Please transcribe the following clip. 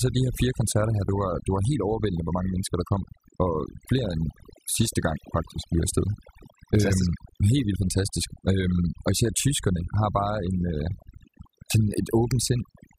så de her fire koncerter her, det var, det var helt overvældende, hvor mange mennesker der kom. Og flere end sidste gang faktisk, vi var afsted. Fantastisk. Øhm, helt vildt fantastisk. Øhm, og især tyskerne har bare en øh, sådan et åbent sind.